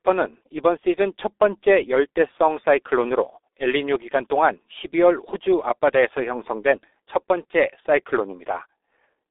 제스퍼는 이번 시즌 첫 번째 열대성 사이클론으로 엘리뇨 기간 동안 12월 호주 앞바다에서 형성된 첫 번째 사이클론입니다.